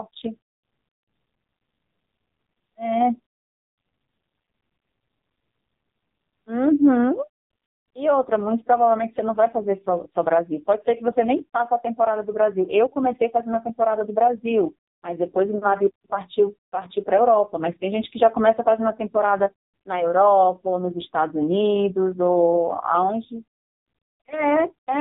É. Uhum. E outra, muito provavelmente você não vai fazer só, só Brasil. Pode ser que você nem faça a temporada do Brasil. Eu comecei fazendo a temporada do Brasil, mas depois o navio partiu, partiu para a Europa. Mas tem gente que já começa fazendo a temporada na Europa, ou nos Estados Unidos, ou aonde É,